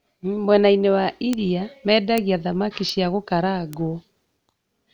Mwenainĩ wa iria mendagia thamaki cia gũkarangwo